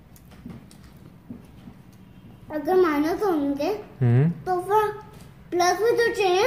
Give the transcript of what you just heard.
अगर मानव तो होंगे हम्म। तो वह प्लस में तो चाहिए